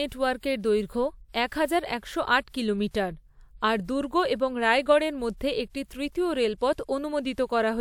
নেটওয়ার্কের দৈর্ঘ্য একহাজার, একশো আট কিলোমিটার, আর দুর্গ এবং রায়গড়ের মধ্যে একটি তৃতীয় রেলপথ অনুমোদিত করা